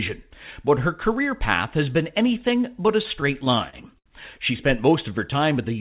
but her career path has been anything but a straight line. She spent most of her time at the